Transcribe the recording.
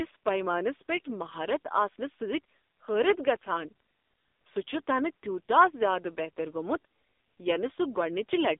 پیمانس پیٹھ مہارت آسنہٕ سۭتۍ حٲرت گژھان، سہُ چھُ تنہٕ تیوٗتاہ زیادٕ بہتر گوٚمت، ینہٕ سہُ گۄڑنچہ لٹہ